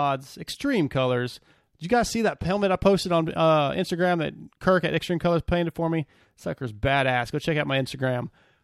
Mods, Extreme Colors. Did you guys see that helmet I posted on uh, Instagram that Kirk at Extreme Colors painted for me? Sucker's badass. Go check out my Instagram.